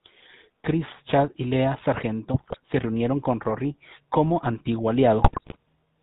Chris, Chad y Lea "Sargento" se reunieron con Rory como antiguo aliado.